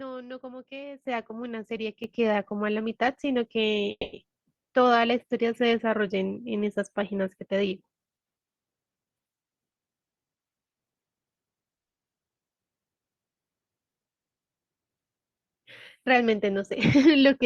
no, no como que sea como una serie que queda como a la mitad, sino que toda la historia se desarrolle en, en esas páginas que te digo. Realmente no sé lo que